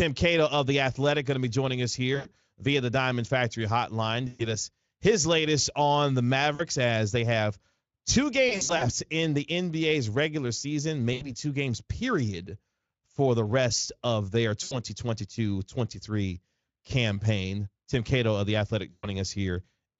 Tim Cato of The Athletic going to be joining us here via the Diamond Factory hotline us his latest on the Mavericks as they have – Two games left in the NBA's regular season, maybe two games, period, for the rest of their 2022 23 campaign. Tim Cato of The Athletic joining us here